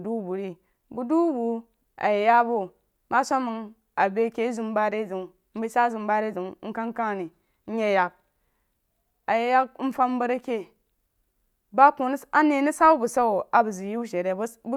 du wu bu ri bəng du wu bu a yi ya bu ma sum məng a be ke zam bari zeun bəi sa zam bari zeun mkan kan ri myi yak a yi yak mfam rəng ke ba ku a ni rig sah wu bushu a bəng zəng yi wu shi re bəng